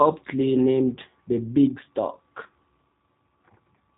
aptly named the 'big stack'.